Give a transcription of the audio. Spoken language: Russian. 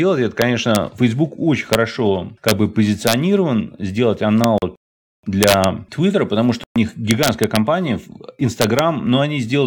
сделать, это, конечно, Facebook очень хорошо как бы позиционирован, сделать аналог для Твиттера, потому что них гигантская компания, Инстаграм, но они сделали